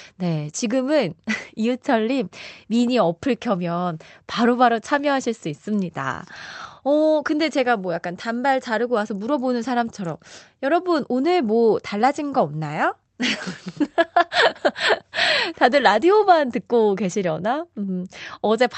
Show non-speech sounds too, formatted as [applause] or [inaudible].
네, 지금은 [laughs] 이유철님 미니 어플 켜면 바로바로 바로 참여하실 수 있습니다. 어, 근데 제가 뭐 약간 단발 자르고 와서 물어보는 사람처럼 여러분 오늘 뭐 달라진 거 없나요? [laughs] 다들 라디오만 듣고 계시려나? 음, 어제